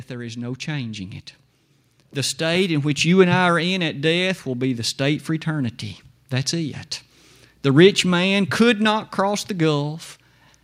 there is no changing it. The state in which you and I are in at death will be the state for eternity. That's it. The rich man could not cross the gulf,